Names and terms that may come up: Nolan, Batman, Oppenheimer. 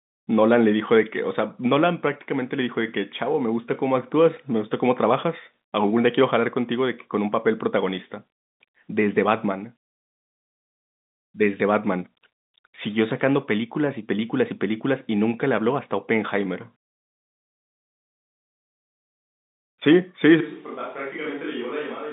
Nolan le dijo de que, o sea, Nolan prácticamente le dijo de que, chavo, me gusta cómo actúas, me gusta cómo trabajas. Algún día quiero jalar contigo de que con un papel protagonista. Desde Batman. desde Batman. Siguió sacando películas y películas y películas y nunca le habló hasta Oppenheimer. Sí, sí, sí, sí, pr- pr- Prácticamente le llegó la llamada y